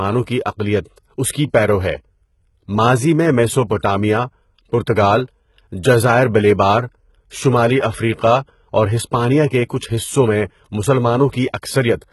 کی اقلیت اس کی پیرو ہے۔ ماضی میں میسوپوٹامیہ، پرتگال، جزائر بلیبار، شمالی افریقہ اور ہسپانیہ کے کچھ حصوں میں مسلمانوں کی اکثریت